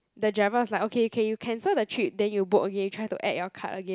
the driver was like okay okay you cancel the trip then you book again try to add your card again